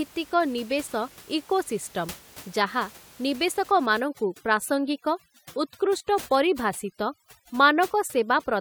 ଭିତ୍ତିକ ନିବେଶ ଇକୋସିଷ୍ଟମ ଯାହା ନିବେଶକମାନଙ୍କୁ ପ୍ରାସଙ୍ଗିକ, ଉତ୍କୃଷ୍ଟ ପରିଭାଷିତ, ମାନକ ସେବା